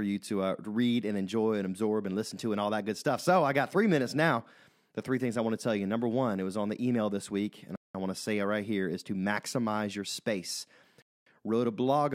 you to uh, read and enjoy and absorb and listen to and all that good stuff. So I got three minutes now. The three things I want to tell you. Number one, it was on the email this week, and I want to say it right here is to maximize your space wrote a blog